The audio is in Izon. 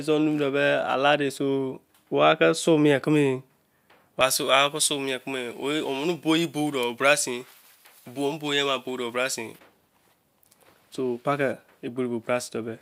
ba-tinga